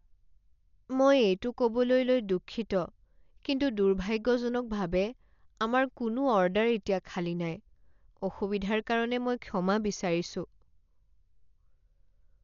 মই এইটো ক'বলৈ লৈ দুঃখিত, কিন্তু দুৰ্ভাগ্যজনকভাৱে, আমাৰ কোনো অৰ্ডাৰ এতিয়া খালী নাই। অসুবিধাৰ কাৰণে মই ক্ষমা বিচাৰিছোঁ।